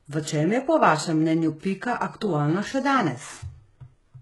V čem je po vašem mnenju Pika aktualna še danes?